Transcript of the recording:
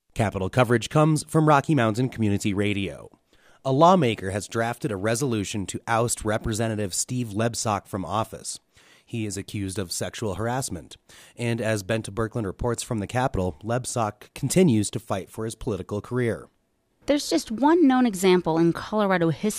Capital coverage comes from Rocky Mountain Community Radio. A lawmaker has drafted a resolution to oust Representative Steve Lebsock from office. He is accused of sexual harassment. And as Bente Birkeland reports from the Capitol, Lebsock continues to fight for his political career. There's just one known example in Colorado history